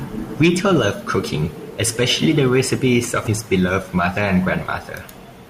Vito loved cooking, especially the recipes of his beloved mother and grandmother.